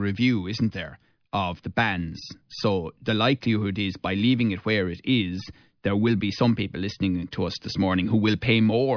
review, isn't there, of the bans? So the likelihood is by leaving it where it is, there will be some people listening to us this morning who will pay more